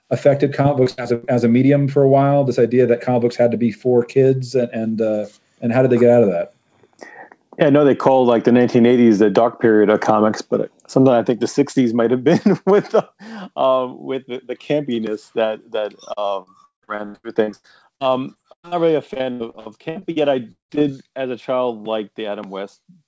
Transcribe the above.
affected comic books as a as a medium for a while? This idea that comic books had to be for kids, and and uh, and how did they get out of that? Yeah, I know they called like the 1980s the dark period of comics, but uh, sometimes I think the 60s might have been with the um, with the, the, campiness that that um, that ran through things. Um, I'm not really a fan of, of camp, but yet I did as a child like the Adam West